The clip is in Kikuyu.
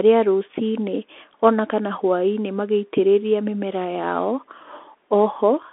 rĩa rũcinĩ ona kana hwa-inĩ magĩitĩrĩria mĩmera yai. O ho,